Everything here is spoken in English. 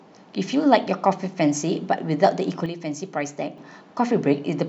if you like your coffee fancy but without the equally fancy price tag Coffee Break is the